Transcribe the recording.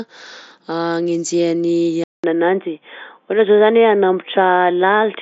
agnenjehany haninananjy, ohatra zao zany hoe hanambotra lalitra